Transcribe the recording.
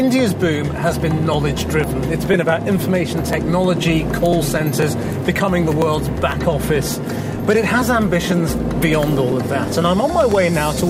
India's boom has been knowledge driven. It's been about information technology, call centres, becoming the world's back office but it has ambitions beyond all of that. And I'm on my way now to